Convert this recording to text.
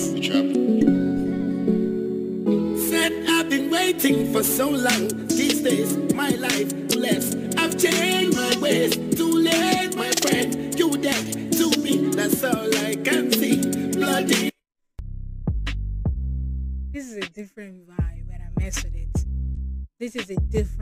Said I've been waiting for so long. These days, my life clueless. I've changed my ways. different vibe when I mess with it. This is a different